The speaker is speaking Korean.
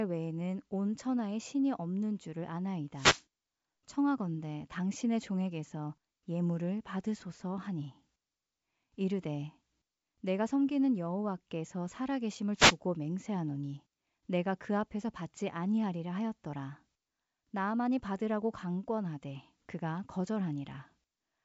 외에는 온 천하에 신이 없는 줄을 아나이다. 청하건대 당신의 종에게서 예물을 받으소서 하니 이르되 내가 섬기는 여호와께서 살아계심을 두고 맹세하노니 내가 그 앞에서 받지 아니하리라 하였더라. 나만이 받으라고 강권하되 그가 거절하니라.